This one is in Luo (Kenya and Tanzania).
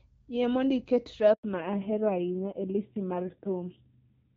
Yie mondo iket rap ma ahero ahinya e listi mar thum